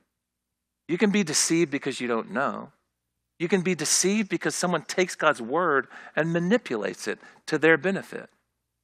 You can be deceived because you don't know. You can be deceived because someone takes God's word and manipulates it to their benefit.